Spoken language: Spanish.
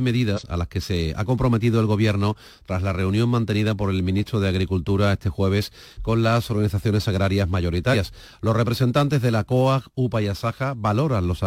medidas a las que se ha comprometido el Gobierno tras la reunión mantenida por el ministro de Agricultura este jueves con las organizaciones agrarias mayoritarias. Los representantes Representantes de la COAG, UPA y ASAJA valoran los